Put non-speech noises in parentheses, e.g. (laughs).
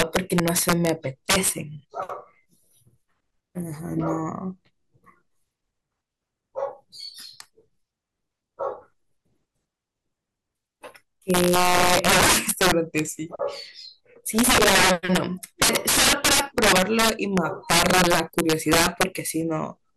porque no se me apetecen. Ajá, no. Que hay un (laughs) restaurante, sí. Sí, sería bueno. Fíjate, solo para probarlo y matar la curiosidad porque si no,